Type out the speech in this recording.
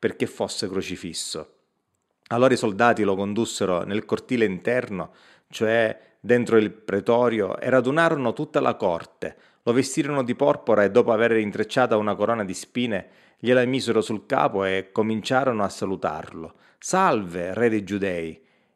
perché fosse crocifisso. Allora i soldati lo condussero nel cortile interno cioè dentro il pretorio, e radunarono tutta la corte. Lo vestirono di porpora e dopo aver intrecciata una corona di spine, gliela misero sul capo e cominciarono a salutarlo. Salve, re dei giudei!